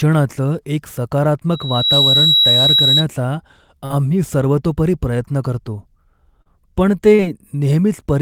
शिक्षणाचं एक सकारात्मक वातावरण तयार करण्याचा आम्ही सर्वतोपरी प्रयत्न करतो, पण ते नेहमीच